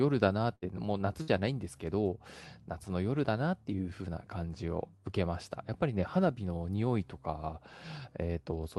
夜だなって、もう夏じゃないんですけど、夏の夜だなっていう風な感じを受けました。やっぱりね、花火の匂いとか、えっ、ー、と、そ